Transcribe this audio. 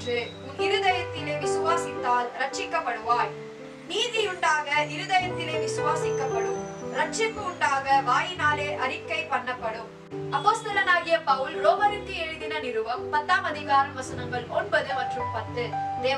என்று உன் இருதயத்திலே விசுவாசித்தால் ரட்சிக்கப்படுவாய் நீதி உண்டாக இருதயத்திலே விசுவாசிக்கப்படும் ரட்சிப்பு உண்டாக வாயினாலே அறிக்கை பண்ணப்படும் அப்போஸ்தலனாகிய பவுல் ரோமருக்கு எழுதின நிறுவம் பத்தாம் அதிகாரம் வசனங்கள் ஒன்பது மற்றும் பத்து